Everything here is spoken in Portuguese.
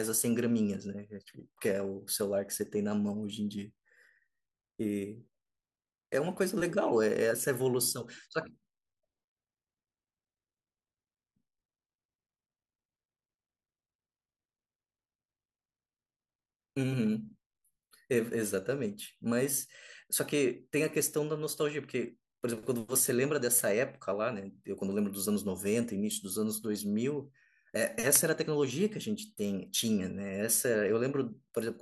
pesa 100 graminhas, né? Que é o celular que você tem na mão hoje em dia. E é uma coisa legal, é é essa evolução. Só Uhum, e- exatamente. Mas só que tem a questão da nostalgia, porque, por exemplo, quando você lembra dessa época lá, né? Eu quando lembro dos anos 90, início dos anos 2000, é, essa era a tecnologia que a gente tem, tinha, né? Essa, eu lembro, por exemplo,